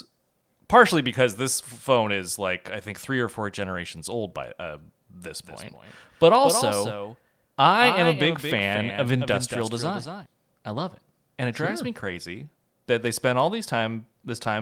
Partially because this phone is like I think three or four generations old by uh, this point, but also I am a big fan of industrial design. I love it, and it drives sure. me crazy that they spend all these time this time,